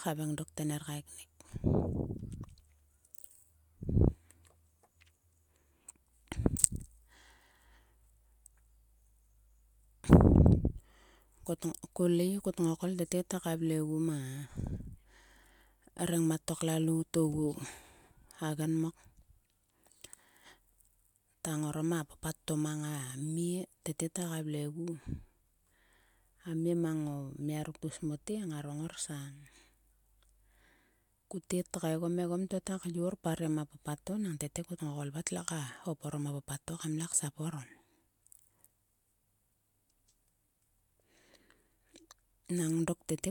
khaveng dok te ner kaeknik. ko tngo ku lei. tngokol tngai ka vle ogu ma rengmat to klalout ogu hagen mok. Ta ngarom a papat to ma mie. Tete ta vle ogu. A mie mang o mia ruk tgus mote ngaro ngorsang. Ko tet tkaegom egom to kyor parem a papat to nang ko tngokol vat tle khop orom a papat to kamle ksap orom. Nang dok tete